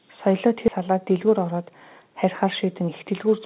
Соёлоо тэр салаад дэлгүүр ороод харихаар шийдэн их дэлгүүр